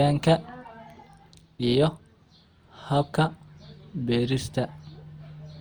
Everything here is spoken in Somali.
deganka iyo habka beerista